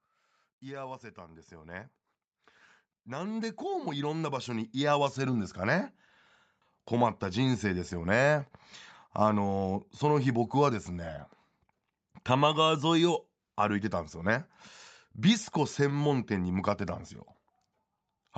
居合わせたんですよね。なんでこうもいろんな場所に居合わせるんですかね困った人生ですよね。あの、その日僕はですね、玉川沿いを歩いてたんですよね。ビスコ専門店に向かってたんですよ。